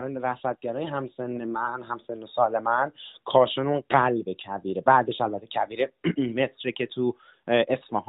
برای رصدگرای همسن من همسن و سال من کاشان اون قلب کویره بعدش البته کویره مصر که تو اصفهان